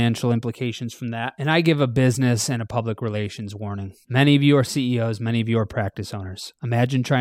financial implications from that. And I give a business and a public relations warning. Many of you are CEOs, many of you are practice owners. Imagine trying